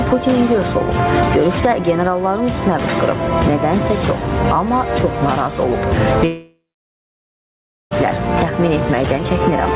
Putinin görüşü olub. Görüşdə generalların üstünə qışqırıb. Nədənsə çox, amma çox narazı olub. yetirməyiblər. Təxmin etməkdən çəkinirəm,